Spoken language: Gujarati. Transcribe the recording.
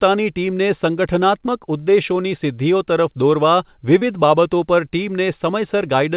પોતાની ટીમને સંગઠનાત્મક ઉદ્દેશોની સિદ્ધિઓ તરફ દોરવા વિવિધ બાબતો પર ટીમને સમયસર ગાઈડન્સ